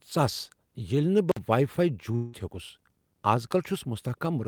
ژس ییٚلہ نہ واٮٔی فایی جُورِتھ ہیوٚکُس ۔ از کل چھٗس مستحکم